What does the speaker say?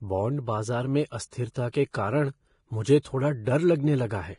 Bond बाजार में अस्थिरता के कारण मुझे थोड़ा डर लगने लगा है।